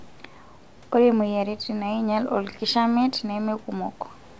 Ore moyiaritin nainyal olkishamiet nemekumok.